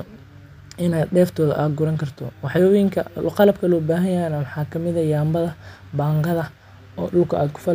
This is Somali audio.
ina deeftooda aa guran karto waxyaaboyinka qalabka loo bahanyahy waxaa kamid ah yambada bangada oo dhulka aa ku fali